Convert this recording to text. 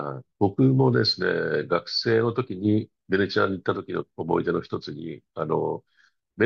ー、僕もですね、学生の時にベネチアに行った時の思い出の一つに、あの、ベ